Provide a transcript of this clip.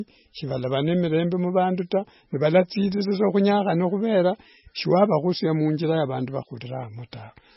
shivala nemirembe muvandu taa nivalathirira khunyakhana khuvera shiwavakhusia munjira mwa vandu vakhurirangamo tawe